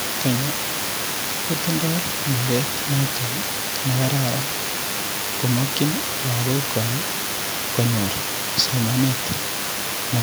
kenya, kotindoo mageet noton iih negararan komokyiin lagook kwaak konyoor somanet